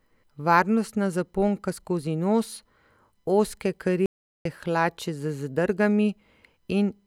Varnostna zaponka skozi nos, ozke kariraste hlače z zadrgami in